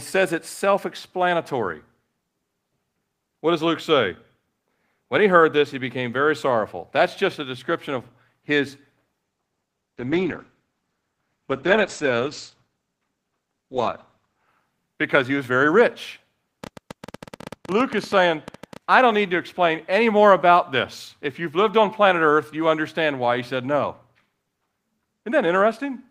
says it's self-explanatory. What does Luke say? When he heard this, he became very sorrowful. That's just a description of his demeanor. But then it says, what? Because he was very rich. Luke is saying, I don't need to explain any more about this. If you've lived on planet Earth, you understand why he said no. Isn't that interesting?